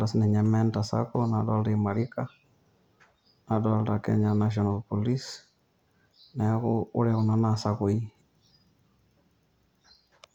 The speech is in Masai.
sininye mentor sacco nadolita imarika nadolita kenya national police neeku ore kuna naa isakoi.